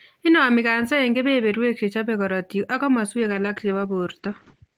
Inomi kansa en keberberwek chechobe korotik ak komoswek alak chebo borto